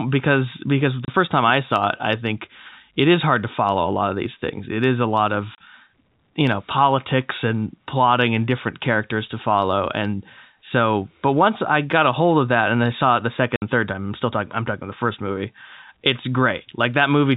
because because the first time I saw it, I think it is hard to follow a lot of these things. It is a lot of you know politics and plotting and different characters to follow, and so, but once I got a hold of that and I saw it the second and third time, I'm still talking. I'm talking the first movie. It's great. Like that movie